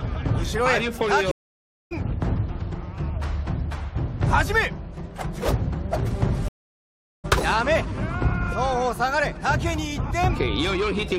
後ろへ縦点始めダメ双方下がれ縦に1点 Okay, you're, you're hitting